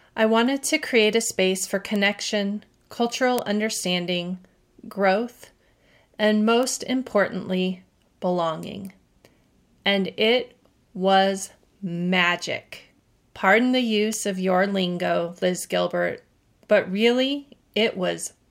I wanted to create a space for connection, cultural understanding, growth, and most importantly, belonging. And it was magic. Pardon the use of your lingo, Liz Gilbert, but really, it was